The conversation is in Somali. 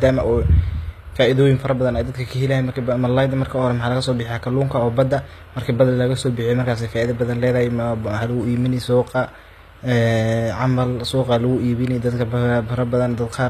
madaama faidhoyiin farabadhan ayy dadka ka helayan. Malalayda marki hore maxa lagasobixiya kalunka oo baada marka baada lagasobixiyo markaa faidhabadhan leedahahy maxa lagubini suga camal suga aa lagu ibini dadka farabadhan daad qaar